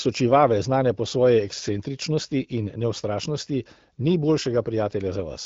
so čivave znane po svoji ekscentričnosti in neustrašnosti, ni boljšega prijatelja za vas.